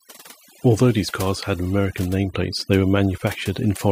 Although these cars had American nameplates, they were manufactured in foreign